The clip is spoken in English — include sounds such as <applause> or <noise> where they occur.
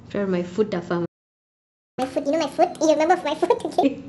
so my foot afar my foot you know my foot you remember my foot okay <laughs>